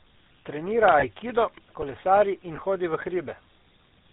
Trenira aikido, kolesari in hodi v hribe.